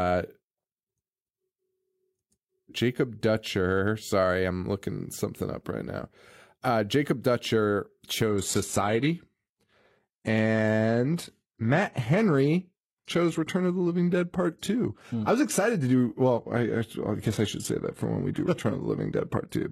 Uh, Jacob Dutcher. Sorry, I'm looking something up right now. Uh, Jacob Dutcher chose Society, and Matt Henry chose Return of the Living Dead Part Two. Hmm. I was excited to do. Well, I, I, guess I should say that for when we do Return of the Living Dead Part Two.